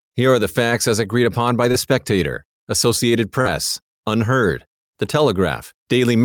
Here are the facts as agreed upon by The Spectator, Associated Press, Unheard, The Telegraph, Daily